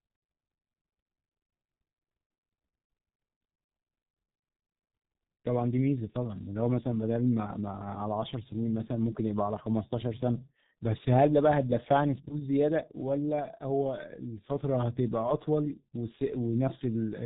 طبعا دي ميزه طبعا اللي هو مثلا بدل ما, ما على 10 سنين مثلا ممكن يبقى على 15 سنه بس هل ده بقى هتدفعني فلوس زياده ولا هو الفتره هتبقى اطول والس... ونفس ال-